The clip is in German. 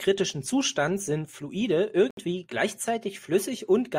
überkritischen Zustand sind Fluide irgendwie gleichzeitig flüssig und